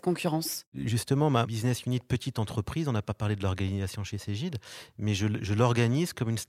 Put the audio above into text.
concurrence Justement, ma business unit petite entreprise, on n'a pas parlé de l'organisation chez Cégide, mais je, l'organise comme une